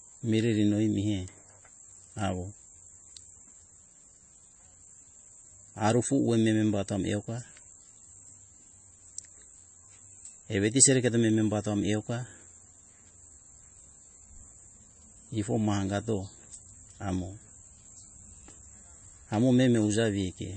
mireri noi imehe awo arufu uem meme bato oipa evedi serekato meme batoeuka ifo ma angato amo - amo meme uja vike